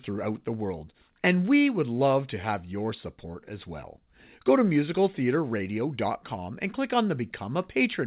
throughout the world, and we would love to have your support as well. Go to musicaltheaterradio.com and click on the Become a Patron